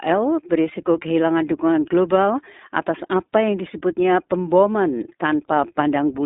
Israel berisiko kehilangan dukungan global atas apa yang disebutnya pemboman tanpa pandang bulu